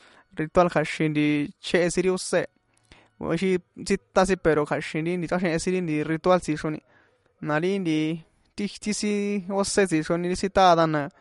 ritual kja̱xin chjéhe sin ri ósé e ixi tsítan sin pero kja̱xin ri chrꞌáxenhen sin ri ritual tsixroni na ri nti ti ij ti sin ósé tsixroni ti sin tádá na